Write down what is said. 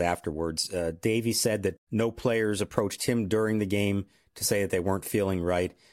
afterwards. Uh, Davey said that no players approached him during the game to say that they weren't feeling right.